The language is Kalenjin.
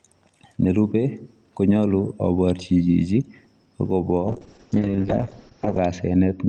, nerupei Konyaluu aparjii chichi agobo nyalildaa ak asenet ne